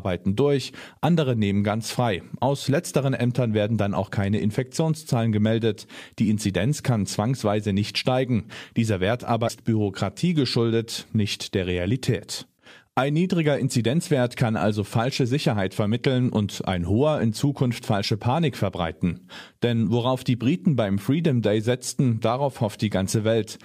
arbeiten durch, andere nehmen ganz frei. Aus letzteren Ämtern werden dann auch keine Infektionszahlen gemeldet. Die Inzidenz kann zwangsweise nicht steigen. Dieser Wert aber ist Bürokratie geschuldet, nicht der Realität. Ein niedriger Inzidenzwert kann also falsche Sicherheit vermitteln und ein hoher in Zukunft falsche Panik verbreiten. Denn worauf die Briten beim Freedom Day setzten, darauf hofft die ganze Welt,